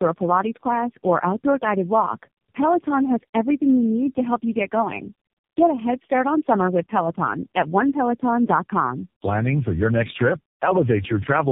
for a Pilates class or outdoor guided walk, Peloton has everything you need to help you get going. Get a head start on summer with Peloton at onepeloton.com. Planning for your next trip? Elevate your travel